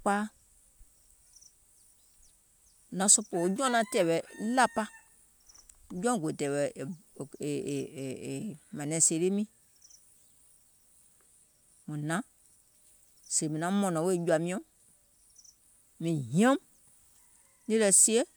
kpaa, wò naŋ sopoò jɔùŋ naŋ tɛ̀ɛ̀wɛ̀ lȧpa, jɔùŋ gò tɛ̀ɛ̀wɛ̀ è nɛ̀ŋ sèèle miiŋ, mùŋ hnȧŋ sèè mìŋ naum mɔ̀nɔ̀ŋ wèè jɔ̀ȧ miɔ̀ŋ mìŋ hiȧum, nìì lɛ sie